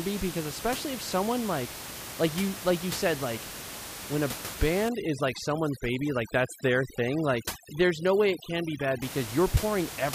be because especially if someone like like you like you said like when a band is like someone's baby, like that's their thing, like there's no way it can be bad because you're pouring